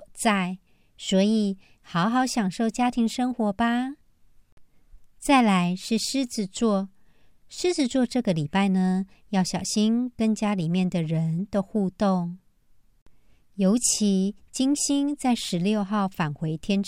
在，所以好好享受家庭生活吧。再来是狮子座，狮子座这个礼拜呢，要小心跟家里面的人的互动，尤其金星在十六号返回天